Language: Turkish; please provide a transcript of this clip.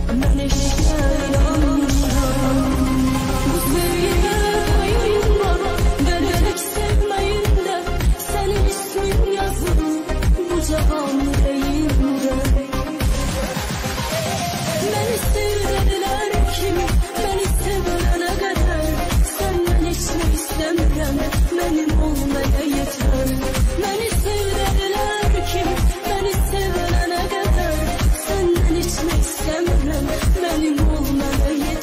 Ben eşke inanmışam Bu sevgide payın var Beni tek sevmeyin de Senin ismin yazılı bu cevabı